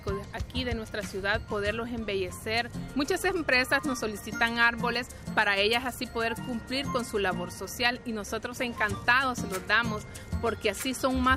aquí de nuestra ciudad poderlos embellecer. Muchas empresas nos solicitan árboles para ellas así poder cumplir con su labor social y nosotros encantados los damos porque así son más